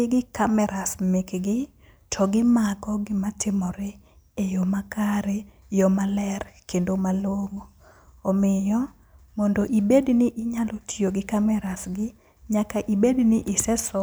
gi kameras mekgi to gimako gimatimore e yo makare, yo maler kendo malong'o. Omiyo mondo ibedni inyalo tiyogi kamerasgi, nyaka ibed ni isesomo